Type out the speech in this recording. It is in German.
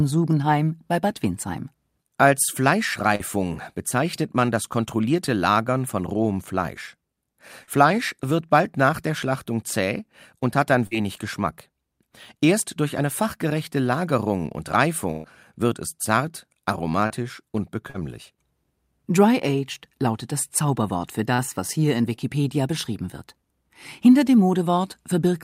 Subenheim bei Bad Windsheim. Als Fleischreifung bezeichnet man das kontrollierte Lagern von rohem Fleisch. Fleisch wird bald nach der Schlachtung zäh und hat dann wenig Geschmack. Erst durch eine fachgerechte Lagerung und Reifung wird es zart, aromatisch und bekömmlich. Dry-aged lautet das Zauberwort für das, was hier in Wikipedia beschrieben wird. Hinter dem Modewort verbirgt